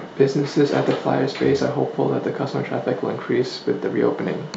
businesses at the Flyer's base are hopeful that the customer traffic will increase with the reopening